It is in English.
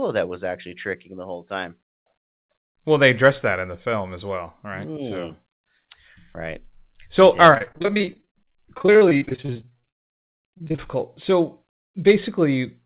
that was actually tricking the whole time. Well, they address that in the film as well, right? Mm. So, right. So, yeah. all right. Let me. Clearly, this is difficult. So, basically,